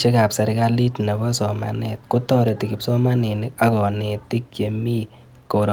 ab serikalit nepo somanet kotareti kipsomanik ak kanetik che mi